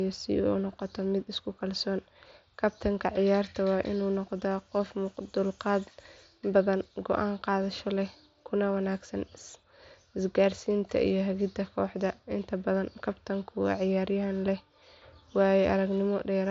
si ay u noqoto mid isku kalsoon kabtanka ciyaarta waa inuu noqdaa qof dulqaad badan go’aan qaadasho leh kuna wanaagsan isgaarsiinta iyo hagida kooxda inta badan kabtanku waa ciyaaryahan leh waayo aragnimo dheeraad